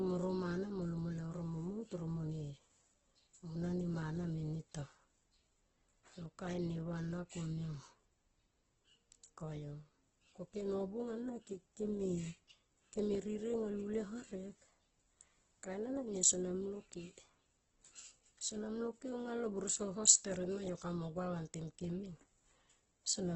moro mana toro mone lungmo leuro mo mung toro mone na mana mene ta lo kain neva ana komiama koyu koke nobung ana keme, keme ririe angalulie horek kain ana yosona mlol ke sona mlol ke aungalo bursoho steret ma yo kamo gua vantem ke sona